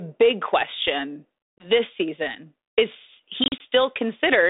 big question this season is he still considered